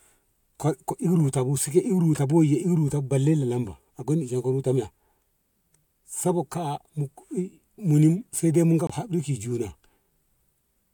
ka ko i ruta bu se e si e ruta bu bale la lamba a gonni ina ruta a miyya sabog ka a munin sai dai mu hamri ki juna